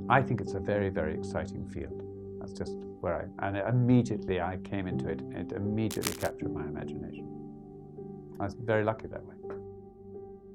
I think it's a very, very exciting field. That's just where I, and immediately I came into it. It immediately captured my imagination. I was very lucky that way.